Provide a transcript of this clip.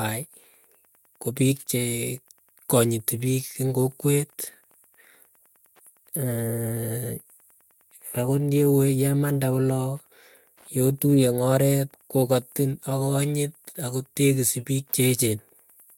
ko piik che konyiti piik ing kokwet akot ndiyeku yemande olooyotuye in oret kogatin akonyit akotelisi piik cheechen.